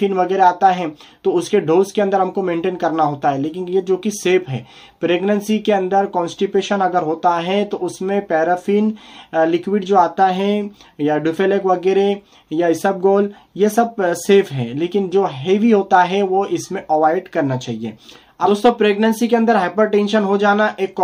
वगैरह आता है तो उसके डोज के अंदर हमको मेंटेन करना होता है लेकिन ये जो कि सेफ है प्रेगनेंसी के अंदर कॉन्स्टिपेशन अगर होता है तो उसमें पैराफिन लिक्विड जो आता है या डुफेलेक वगैरह या गोल ये सब सेफ है लेकिन जो हेवी होता है वो इसमें अवॉइड करना चाहिए अब दोस्तों प्रेगनेंसी के अंदर हाइपरटेंशन हो जाना एक